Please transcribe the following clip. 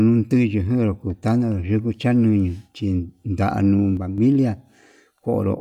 enduntuyu njeruu kutana, yuku chanuyu chinanduu njuganbilia onro